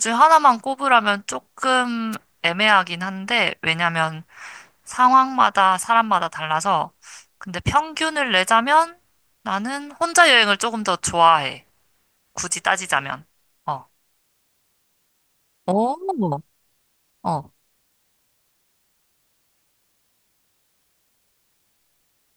중 하나만 꼽으라면 조금 애매하긴 한데, 왜냐면 상황마다 사람마다 달라서, 근데 평균을 내자면 나는 혼자 여행을 조금 더 좋아해. 굳이 따지자면. 어. 오, 어,